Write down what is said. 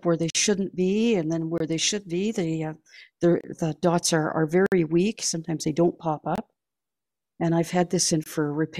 where they shouldn't be, and then where they should be, the uh, the, the dots are are very weak. Sometimes they don't pop up, and I've had this in for